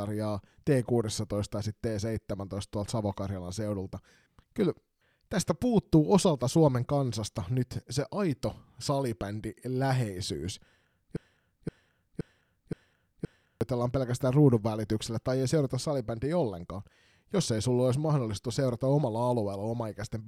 T16 ja sitten T17 tuolta Savokarjalan seudulta. Kyllä tästä puuttuu osalta Suomen kansasta nyt se aito salibändi läheisyys. Ja tuijotellaan pelkästään ruudun välityksellä tai ei seurata salibändiä ollenkaan, jos ei sulla olisi mahdollista seurata omalla alueella omaikäisten